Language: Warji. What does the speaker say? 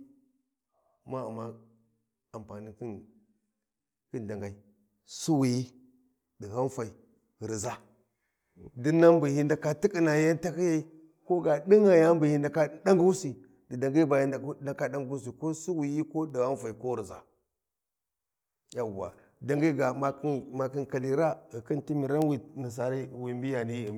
ma Umma ampanin khin khin dangai, Siwiyi, ɗighafai, riʒa dinnan bu hyi ndaka tikkhin yau ɗi dangi ba hyi ndaka ɗangusi ko siwiyi ko ɗighafai ko riʒa yawwa dangi ga makhin kali raa ghiu khin ti miran wi nisan wi mbiyani hyi